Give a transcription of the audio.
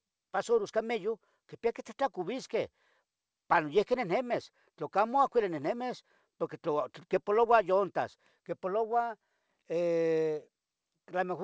quipasuros cameyon. quipia quetictlacovisqueh, para noyihqui nehnemes, tlocamo. aco uili nehnemes porque tlo, quipoloua yuntas, quipoloua, eh. la mejor